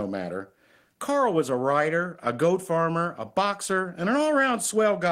no matter. Carl was a writer, a goat farmer, a boxer, and an all round swell